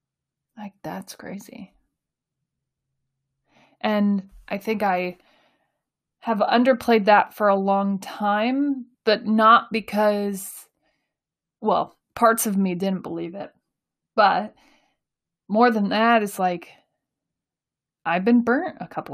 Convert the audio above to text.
Like, that's crazy. And I think I have underplayed that for a long time, but not because, well, parts of me didn't believe it. But more than that, it's like I've been burnt a couple